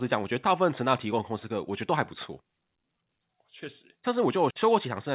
实讲，我觉得大部分成大提供的通识课，我觉得都还不错。确实，像是我就修过几堂是那